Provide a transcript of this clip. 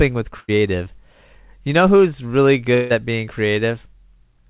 with creative. You know who's really good at being creative?